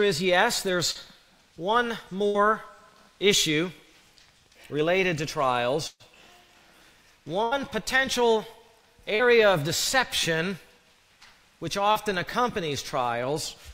is yes. There's one more issue related to trials, one potential area of deception which often accompanies trials